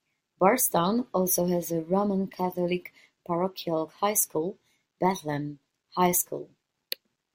Bardstown also has a Roman Catholic parochial high school, Bethlehem High School.